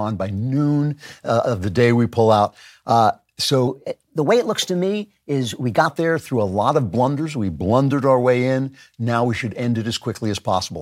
by noon uh, of the day we pull out. Uh, so it, eh, the way it looks to me is we got there through a lot of blunders. We blundered our way in. Now we should end it as quickly as possible.